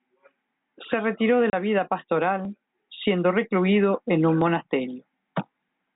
Se retiró de la vida pastoral, siendo recluido en un monasterio.